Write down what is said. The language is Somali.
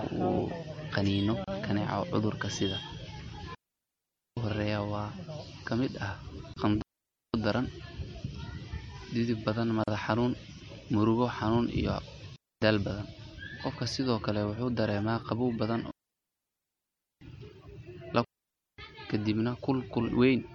uu qaniino kaneeco cudurka sida. horreeya waxaa ka mid ah daran, dhidid badan, madax xanuun, murqo xanuun iyo daal badan. Qofka sidoo kale wuxuu dareemaa qabow badan la kadibna kul kul weyn.